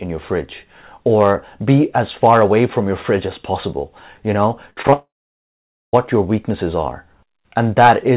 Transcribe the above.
in your fridge or be as far away from your fridge as possible. You know, try what your weaknesses are. And that is